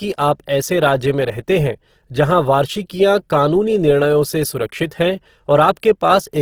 कि आप ऐसे राज्य में रहते हैं जहां वार्षिकियाँ कानूनी निर्णयों से सुरक्षित हैं और आपके पास